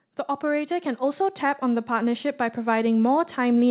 the operator can also tap on the partnership by providing more timely and